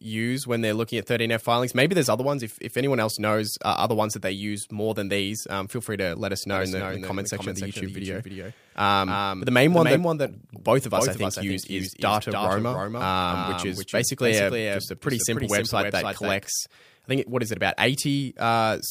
use when they're looking at 13F filings. Maybe there's other ones. If, if anyone else knows uh, other ones that they use more than these, um, feel free to let us know in the in the comment section of the YouTube video. Um, but the main one that both of us, I think, use is Dataroma, um, which is basically a just a pretty simple website that collects. I think what is it about eighty uh,